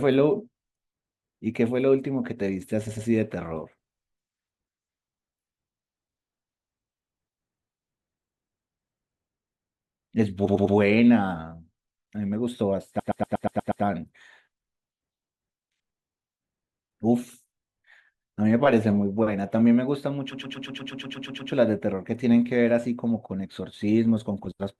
fue lo, y qué fue lo último que te viste así de terror? Es buena. A mí me gustó bastante. Uf. A mí me parece muy buena. También me gustan mucho las de terror que tienen que ver así como con exorcismos, con cosas